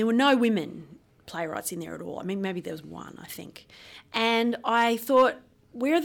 there were no women playwrights in there at all. I mean, maybe there was one, I think. And I thought, where are